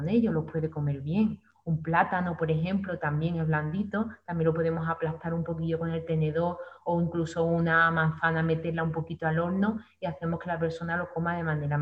ellos, los puede comer bien. Un plátano, por ejemplo, también es blandito, también lo podemos aplastar un poquillo con el tenedor o incluso una manzana, meterla un poquito al horno y hacemos que la persona lo coma de manera